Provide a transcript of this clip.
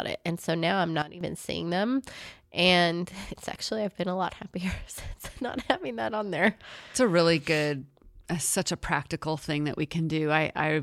it. And so now I'm not even seeing them and it's actually, I've been a lot happier since not having that on there. It's a really good, uh, such a practical thing that we can do. I, I've,